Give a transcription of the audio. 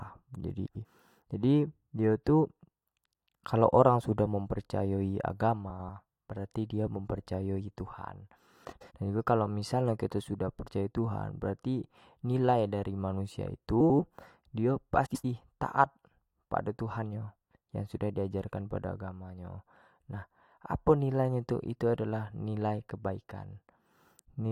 lah, jadi dio tu kalau orang sudah mempercayai agama berarti dio mempercayai tuhan, iyo missal nyo kito sudah mempercayai tuhan berarti nilai dari manusia itu dio pasti taat pado tuhan nyo seperti yang sudah diajarkan samo agama nyo, nah apo nilai nyo tu, itu adalah nilai kebaikan,